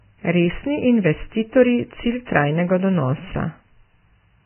Resni investitorji cilj trajnega donosa.